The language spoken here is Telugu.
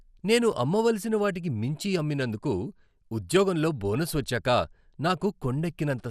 నేను అమ్మవలసిన వాటికి మించి అమ్మినందుకు ఉద్యోగంలో బోనస్ వచ్చాక నాకు కొండెక్కినంత